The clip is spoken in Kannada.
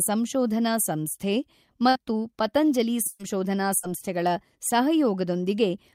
ಸಂಶೋಧನಾ ಸಂಸ್ಥೆ ಮತ್ತು ಪತಂಜಲಿ ಸಂಶೋಧನಾ ಸಂಸ್ಥೆಗಳ ಸಹಯೋಗದೊಂದಿಗೆ